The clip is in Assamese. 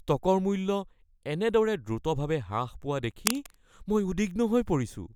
ষ্টকৰ মূল্য এনেদৰে দ্ৰুতভাৱে হ্ৰাস পোৱা দেখি মই উদ্বিগ্ন হৈ পৰিছোঁ।